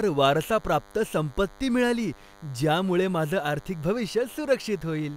वारसाप्राप्त संपत्ती मिळाली ज्यामुळे माझं आर्थिक भविष्य सुरक्षित होईल.